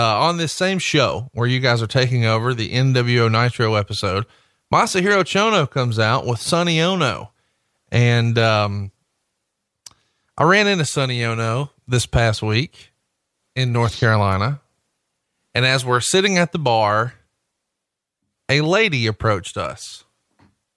uh, on this same show where you guys are taking over the NWO Nitro episode, Masahiro Chono comes out with Sonny Onoo. And um, I ran into Sonny Onoo this past week in North Carolina. And as we're sitting at the bar, a lady approached us.